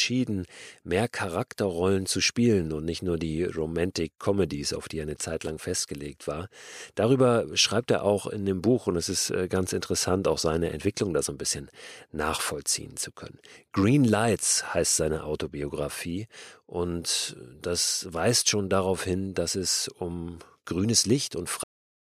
entschieden, mehr Charakterrollen zu spielen und nicht nur die Romantic Comedy Comedies, auf die er eine Zeit lang festgelegt war. Darüber schreibt er auch in dem Buch und es ist äh, ganz interessant, auch seine Entwicklung da so ein bisschen nachvollziehen zu können. Green Lights heißt seine Autobiografie und das weist schon darauf hin, dass es um grünes Licht und freie Fahrt